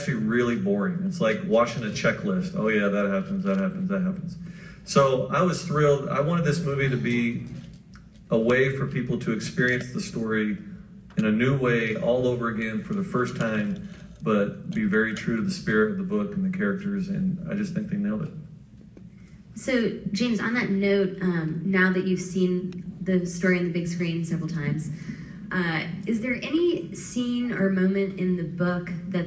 actually really boring. It's like watching a checklist. Oh yeah, that happens, that happens, that happens. So I was thrilled. I wanted this movie to be a way for people to experience the story in a new way all over again for the first time, but be very true to the spirit of the book and the characters. And I just think they nailed it. So, James, on that note, um, now that you've seen the story on the big screen several times, uh, is there any scene or moment in the book that